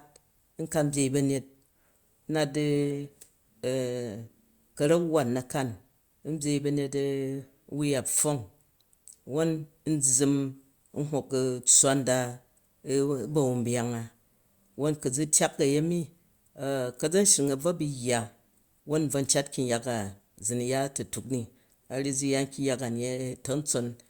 n ka byei ba̱nyet n nat ka̱rak wwat nakan n byen ba̱nyet wui ya pfong wwon n zzʉm n hom tsswa ndaa bawumbayat a wwon ku̱ zu̱ tyak a̱yemi, ka̱za̱shring a̱ bvo bu yya, wwon nbvon cat kyangya na zu̱ ni ya a̱ta̱tuk ni. To a ryyi zu̱ ya nkyangya na nyang a̱ta̱tson,